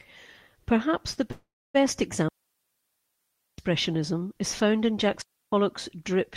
Perhaps the best example expressionism is found in Jackson Pollock's dripped